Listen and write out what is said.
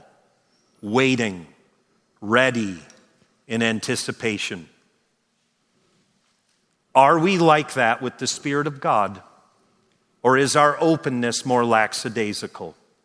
Waiting, ready, in anticipation. Are we like that with the Spirit of God? Or is our openness more lackadaisical?